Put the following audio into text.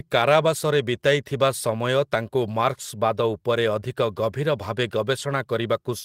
କାରାବାସରେ ବିତାଇଥିବା ସମୟ ତାଙ୍କୁ 'ମାର୍କ୍ସ୍‌ବାଦ' ଉପରେ ଅଧିକ ଗଭୀର ଭାବେ ଗବେଷଣା କରିବାକୁ